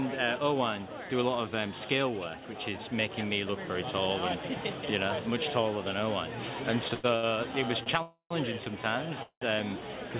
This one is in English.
and uh, Owen do a lot of um, scale work, which is making me look very tall and you know much taller than Owen. And so it was challenging sometimes because um,